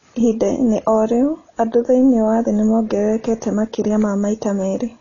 Ihinda-inĩ o rĩu, andũ thĩinĩ wa thĩ nĩ mongererekete makĩria ma maita merĩ.